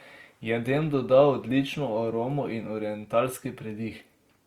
Jedem doda odlično aromo in orientalski pridih.